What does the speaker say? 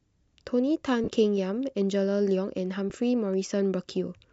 Tony Tan Keng Yam Angela Liong and Humphrey Morrison Burkill